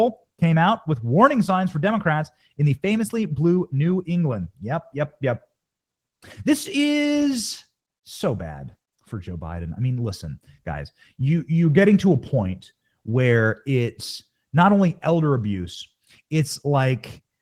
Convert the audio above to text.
poll came out with warning signs for Democrats in the famously blue New England. Yep, yep, yep. This is so bad for Joe Biden. I mean, listen, guys, you you getting to a point where it's not only elder abuse, it's like